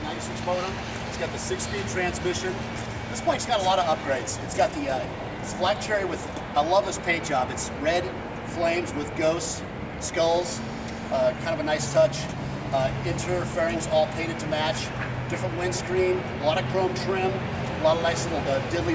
96 modem. It's got the six speed transmission. This bike's got a lot of upgrades. It's got the uh, it's black cherry with, I love this paint job. It's red flames with ghosts, skulls, uh, kind of a nice touch. Uh, interior fairings all painted to match, different windscreen, a lot of chrome trim, a lot of nice little uh, diddly